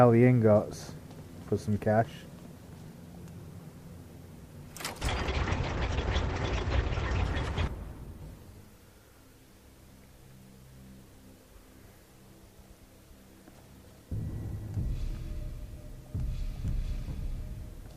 the ingots for some cash.